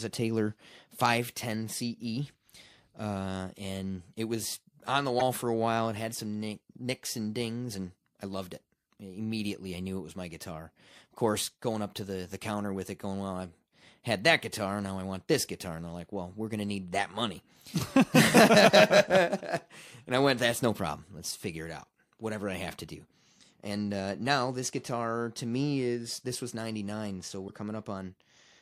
a Taylor 510 CE, uh, and it was on the wall for a while. It had some nicks and dings, and I loved it. Immediately, I knew it was my guitar course, going up to the the counter with it, going, "Well, I had that guitar, now I want this guitar," and they're like, "Well, we're gonna need that money." and I went, "That's no problem. Let's figure it out. Whatever I have to do." And uh, now this guitar to me is this was '99, so we're coming up on